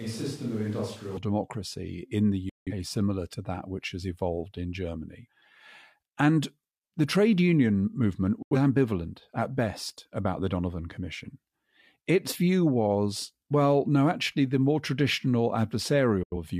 a system of industrial democracy in the UK similar to that which has evolved in Germany. And the trade union movement ambivalent at best about the Donovan Commission. Its view was well, no, actually, the more traditional adversarial view